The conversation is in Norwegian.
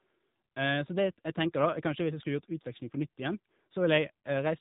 Så det t jeg tenker, da, e kanskje, hvis jeg skulle gjort utveksling på nytt igjen, så ville jeg reist